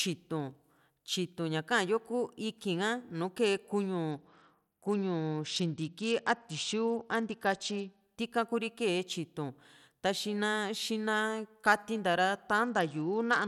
tyitu tyitu ña ka´an yo ku ikii´n ka nu kee kuñu kuñu xintiki a kuñu tixu a ntikatyi tika kuu ri kee tyitu ta xina xina katenta ra tan´ta yu´u nanu